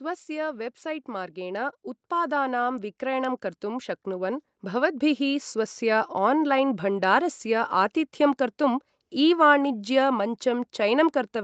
स्वस्य वेबसाइट् मार्गेण उत्पादानाम् विक्रयणं कर्तुं शक्नुवन् भवद्भिः स्वस्य ऑनलाइन भण्डारस्य आतिथ्यं कर्तुं ई वाणिज्य मञ्चं चयनं कर्तव्यं